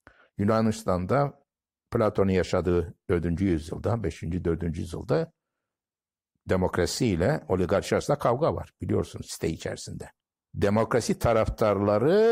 Yunanistan'da Platon'un yaşadığı 4. yüzyılda, 5. 4. yüzyılda demokrasi ile oligarşi arasında kavga var biliyorsunuz site içerisinde. Demokrasi taraftarları